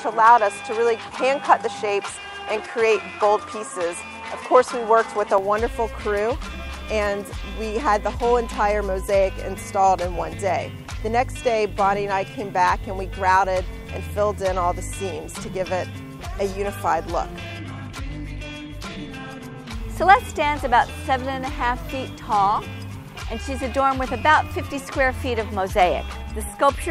allowed us to really hand cut the shapes and create bold pieces. Of course, we worked with a wonderful crew and we had the whole entire mosaic installed in one day. The next day, Bonnie and I came back and we grouted and filled in all the seams to give it a unified look. Celeste stands about seven and a half feet tall, and she's adorned with about 50 square feet of mosaic. The sculpture